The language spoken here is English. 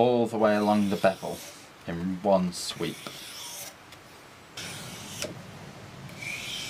all the way along the bevel in one sweep.